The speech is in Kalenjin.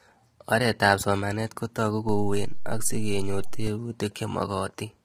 Oret ab somanet kotag'u kouen ak si kenyor tebutik che mag'atin